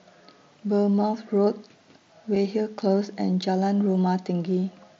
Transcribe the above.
Bournemouth Road Weyhill Close and Jalan Rumah Tinggi